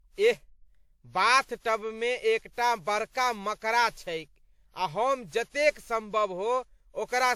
एह, बाथटबमे एकटा बड़का मकड़ा छैक आ हम जतेक सम्भव हो ओकरासँ